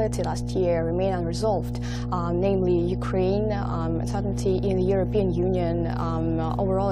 last year remain unresolved, um, namely Ukraine, um, uncertainty in the European Union, um, overall